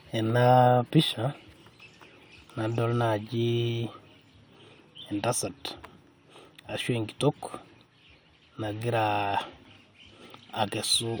ena pisha , nadol naji entasat ashu enkitok nagira akesu